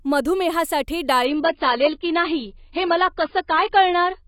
मधुमेहासाठी डाळिंब चालेल की नाही हे मला कसं काय कळणार?